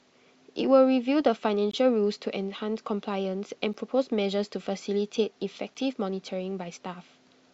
IT will review the financial rules to enhance compliance and propose measures to facilitate effective monitoring by staff